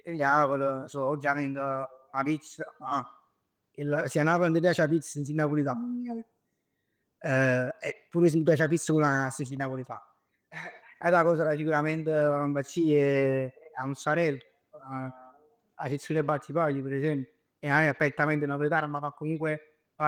Napl so ovviament 'a pizz. Si a Napl nun t' piace 'a pizz nun si napulitan. E pur si t' piace 'a pizza cu l'ananas nun si napulitan. N'ata cosa ca sicurament m' fa impazzì è sicurament 'a muzzarell. 'A zizzon 'e Battipaglia per esempio, ca nun è prettament napulitan, ma fa comunque